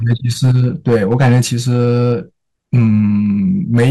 觉其实对我感觉其实嗯没